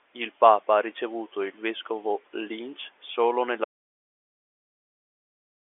Il Papa ha ricevuto il vescovo Lynch solo nella